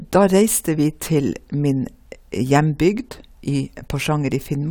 Da reiste vi til min hjembygd i Porsanger i